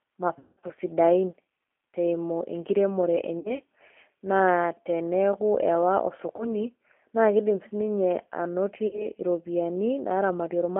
mapato sidain eeimu enkiremore enye neeku teneeku eewa osokoni, naa kiidim sininye anotie iropiyiani naaramatie